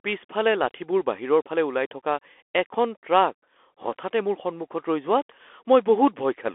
পিছফালে লাঠিবোৰ বাহিৰৰ ফালে ওলাই থকা এখন ট্ৰাক হঠাতে মোৰ সন্মুখত ৰৈ যোৱাত মই বহুত ভয় খালোঁ।